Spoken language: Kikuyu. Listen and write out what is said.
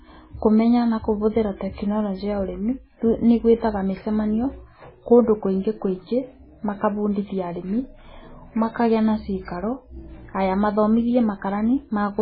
kũmenya na kũbũthĩra tekinoronjĩ ya ũrimi nĩ gwĩtaga mĩcemanio mĩingĩ kũingĩ makabundithia arĩmi, makagĩa na cikaro. Haya mathomithie makarani